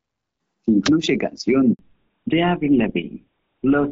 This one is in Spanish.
Incluye canción de Avril Lavigne "Losing